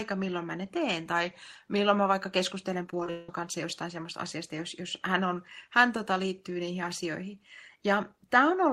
milloin mä ne teen tai milloin mä vaikka keskustelen puolison puolison kanssa jostain semmoista asiasta, jos, jos hän, on, hän tota liittyy niihin asioihin. Ja tämä on